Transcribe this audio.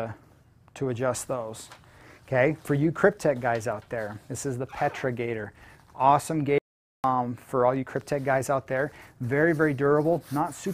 to adjust those. Okay, for you Kryptek guys out there, this is the Petra Gaiter. Awesome gaiter um, for all you Kryptek guys out there. Very, very durable, not super